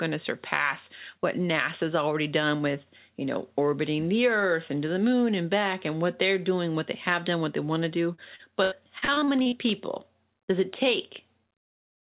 going to surpass what NASA's already done with, you know, orbiting the Earth and to the moon and back, and what they're doing, what they have done, what they want to do. But how many people does it take